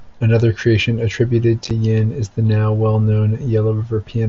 Another creation attributed to Yin is the now well-known Yellow River Piano